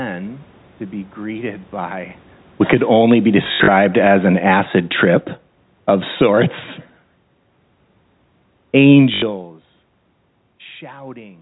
then to be greeted by what could only be described as an acid trip of sorts angels shouting